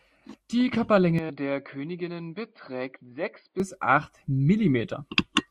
Die Körperlänge der Königinnen beträgt sechs bis acht Millimeter.